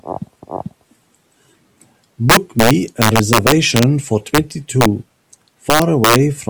Book me a reservation for twenty two faraway from